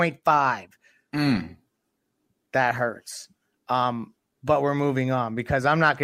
Mm. That hurts. Um, but we're moving on because I'm not going